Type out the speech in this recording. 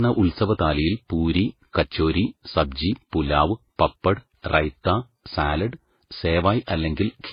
ഉത്സവ താലിയിൽ പൂരി, കച്ചോരി, സബ്ജി, പുലാവ്, പപ്പഡ്, റൈത്ത, സാലഡ്, സേവായ് അല്ലെങ്കിൽ